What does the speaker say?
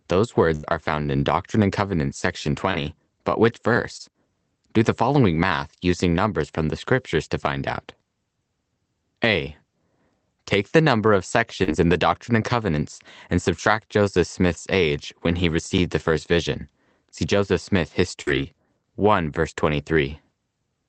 Those words are found in Doctrine and Covenants, section 20. But which verse? Do the following math using numbers from the scriptures to find out. A. Take the number of sections in the Doctrine and Covenants and subtract Joseph Smith's age when he received the first vision. See Joseph Smith History 1 verse 23.